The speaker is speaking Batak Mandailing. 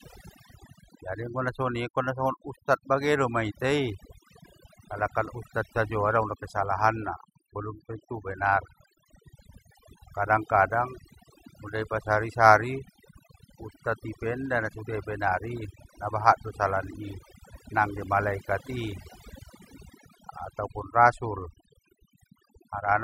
jadi anggo na soni, angkon songon ustad bagen doma ita i, halakan ustad sajo adong do kesalahanna, belum tentu benar. Kadang kadang, muda i pasari sari, ustad i pe inda nasude benar i, na bahat do sala ni i, nangge malaikat i, ataupun rasul, harana